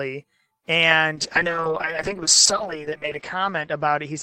And I know, I, I, think it was Sully that made a comment about it. He